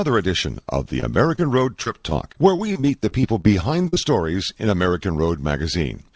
another edition of the American Road Trip Talk, where we meet the people behind the stories in American Road Magazine.